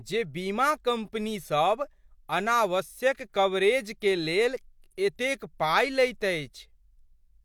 जे बीमा कंपनी सभ अनावश्यक कवरेज के लेल एतेक पाइ लैत अछि।